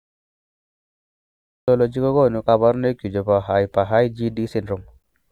Ontology kokonu koborunoikchu chebo Hyper IgD syndrome.